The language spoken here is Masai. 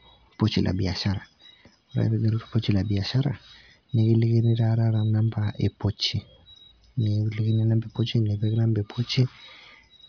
pochi la biashara. Ore ake pigelu pochi la biashara, nikilikini taa taata number e pochi . Nipik inamba e pochi